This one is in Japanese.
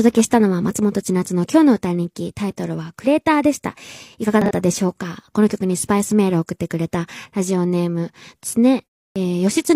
届けしたのは松本千夏の今日の歌日記、タイトルはクレーターでした。いかがだったでしょうかこの曲にスパイスメールを送ってくれたラジオネーム、つね、えー、吉常